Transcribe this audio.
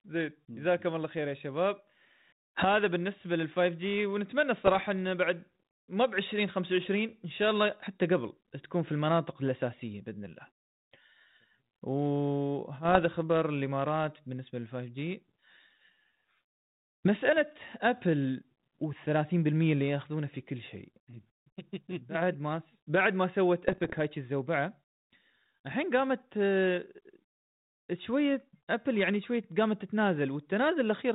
زين جزاكم الله خير يا شباب هذا بالنسبه لل 5 جي ونتمنى الصراحه انه بعد ما ب 20 25 ان شاء الله حتى قبل تكون في المناطق الاساسيه باذن الله. وهذا خبر الامارات بالنسبه لل 5 جي. مساله ابل و30% اللي ياخذونه في كل شيء بعد ما س... بعد ما سوت ايبك هايك الزوبعه الحين قامت آه، شويه ابل يعني شويه قامت تتنازل والتنازل الاخير